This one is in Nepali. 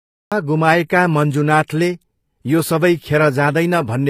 गुमाएका मञ्जुनाथले यो सबै खेर जाँदैन भन्ने